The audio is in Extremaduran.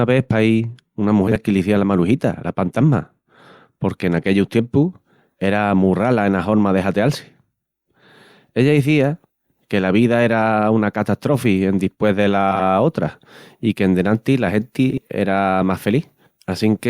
ves paí una mugel que l'izían Marujita la pantasma porque n'aquellus tiempus era mu rala ena horma de hateal-si. Ella izía que la vida era una catastrofi endispués dela otra i que endenantis la genti eran más felís assínque